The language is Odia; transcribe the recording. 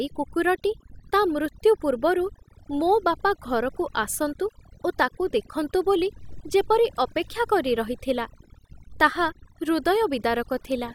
କୁକୁରଟି ତା' ମୃତ୍ୟୁ ପୂର୍ବରୁ ମୋ ବାପା ଘରକୁ ଆସନ୍ତୁ ଓ ତାକୁ ଦେଖନ୍ତୁ ବୋଲି ଯେପରି ଅପେକ୍ଷା କରି ରହିଥିଲା, ତାହା ହୃଦୟ ବିଦାରକ ଥିଲା।